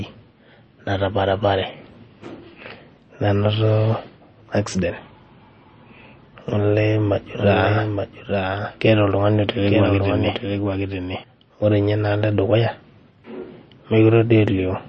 nataparapare nanoto accident olee majo taa keeta oltung'ani otelekuaki tene ore inye enaalo edukuya mekire duo elio